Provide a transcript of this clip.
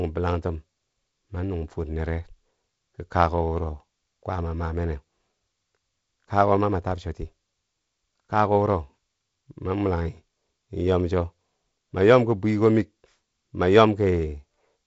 nung bilangtum, man nung fwor neret ki kakukko wuro kwaama ma meneu, kakukko wo ma ma tab choti, kakukko wuro man mulanghi yom cho, ma yom ki bwikok miik ma yom ki